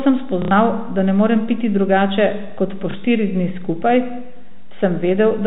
sem spoznal, da ne morem piti drugače kot po štiri dni skupaj, sem vedel,